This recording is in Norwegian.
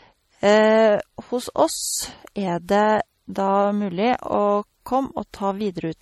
Hos oss er det da mulig å komme og ta videreutdanning,